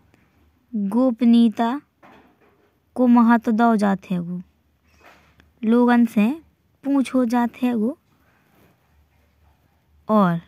गोपनीयता को महत्व दउ जात है। लोगों से पूछो जात है और